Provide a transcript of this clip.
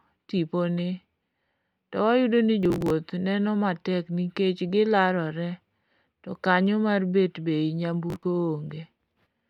tiponi to wayudo ni jowuoth neno matek nikech gilarore to kanyo mar bet be i nyamburko be onge.